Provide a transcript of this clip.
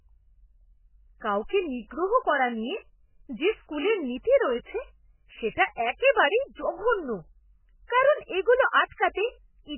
কাউকে নিগ্রহ করা নিয়ে যে স্কুলের নীতি রয়েছে সেটা একেবারেই জঘন্য কারণ এগুলো আটকাতে